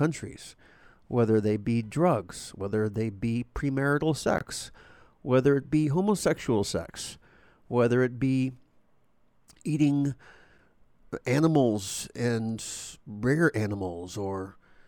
countries, whether they be drugs, whether they be premarital sex, whether it be homosexual sex, whether it be eating animals and rare animals or